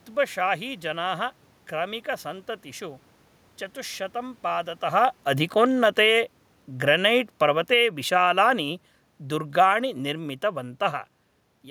कुत्बशाहीजनाः क्रमिकसन्ततिषु, चतुश्शतं पादतः अधिकोन्नते ग्रनैट् पर्वते विशालानि दुर्गाणि निर्मितवन्तः,